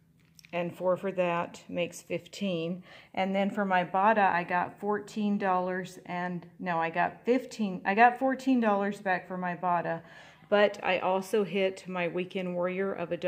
and four for that makes 15. And then for Ibotta, I got $14 and no, I got 15, I got $14 back for Ibotta, but I also hit my weekend warrior of a